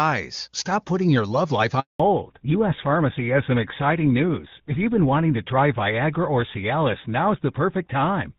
Guys, stop putting your love life on hold. U.S. Pharmacy has some exciting news. If you've been wanting to try Viagra or Cialis, now's the perfect time.